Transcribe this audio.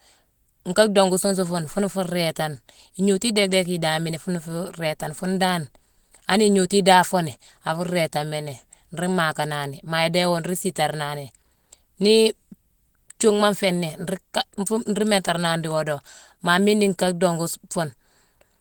Nka dongu suune sune fuune, fuuna nfuu réétane ignootu déck-déck idaahamini, fuuna nfuu réétane. Fuune dan hani ignootu idaaha fooni, afu réétamini. Nruu mhaakanani. Maa idééwyune, nruu siitarna ni. Nii thiiuunghma nféé né, nruu-kaye-nfuu-nruu miintarnani dii woodo. Maa miine dii nka dongu-suu-fuune,